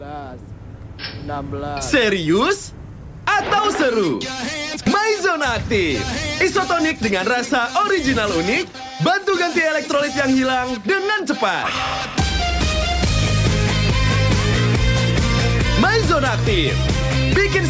16. Serius? Atau seru? Maison aktif. Isotonik dengan rasa original unik, bantu ganti elektrolit yang hilang dengan cepat. Maison aktif. Bikin